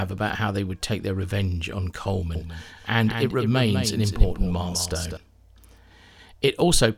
about how they would take their revenge on Coleman, and it remains an important milestone. It also